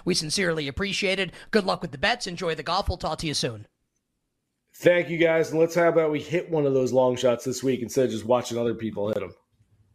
We sincerely appreciate it. Good luck with the bets. Enjoy the golf. We'll talk to you soon. Thank you guys, and let's how about we hit one of those long shots this week instead of just watching other people hit them.